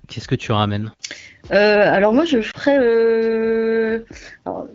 qu'est-ce que tu ramènes euh, Alors moi, je ferai